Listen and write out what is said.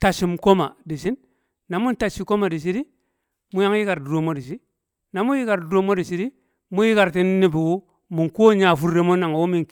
taci um koma dishi. na mun tacci koma di shi di, mu yag yikar dure̱ mo̱ dishi̱, a mu yika dure mo dishi̱ di, mu yikar ti ubu mu̱ kuwe a gyafur e mo aag wu mi